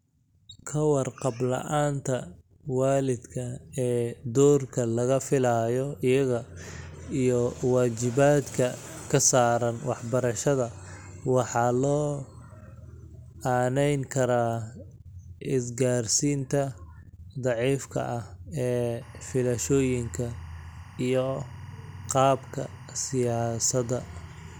Ka warqab la'aanta waalidka ee doorka laga filayo iyaga, iyo waajibaadka ka saaran waxbarashada waxaa loo aaneyn karaa isgaarsiinta daciifka ah ee filashooyinkan iyo qaabka siyaasadda.